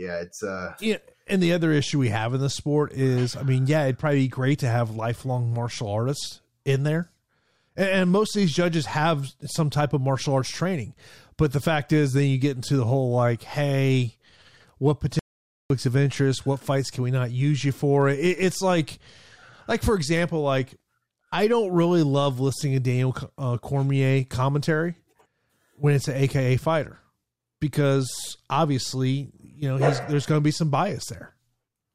yeah, it's uh yeah. And the other issue we have in the sport is, I mean, yeah, it'd probably be great to have lifelong martial artists in there. And, and most of these judges have some type of martial arts training. But the fact is, then you get into the whole like, hey, what potential conflicts of interest? What fights can we not use you for? It, it's like, like for example, like I don't really love listening to Daniel uh, Cormier commentary when it's an AKA fighter because obviously, you know, there's going to be some bias there.